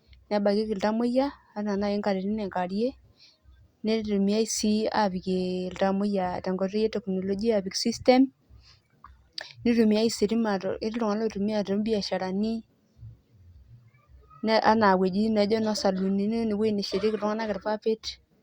nenakieki ltamoyia anaa nai nkatitin e kewarie netumia si apikie ltamoyia] cs] system nitumiai ositima ketii ltunganak oitumia tombiasharani ana ewueji nijo saluuni nashieteki ltunganak irpapit